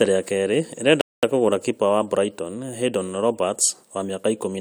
rĩa kerĩ ĩrenda kũgũra kipa wa Brighton Haydon Roberts, wa mĩaka ikũmi